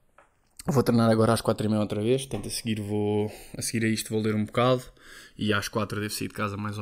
Vou treinar agora às quatro e meia outra vez, portanto a seguir, vou, a seguir a isto vou ler um bocado e às quatro devo sair de casa mais ou